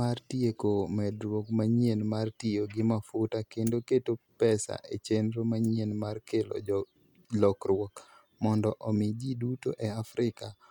mar tieko medruok manyien mar tiyo gi mafuta kendo keto pesa e chenro manyien mar kelo lokruok mondo omi ji duto e Afrika